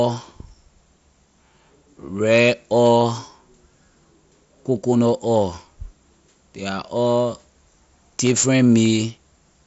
red oil coconut oil they are all different made